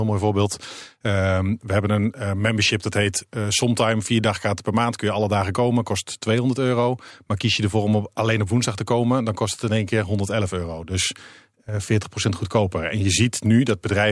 mooi voorbeeld. Ehm, we hebben een eh, membership dat heet uh, eh, Sometime. Vier dagkaarten per maand kun je alle dagen komen. Kost 200 euro. Maar kies je ervoor om alleen op woensdag te komen, dan kost het in één keer 111 euro. Dus 40% eh, goedkoper. En je ziet nu dat bedrijven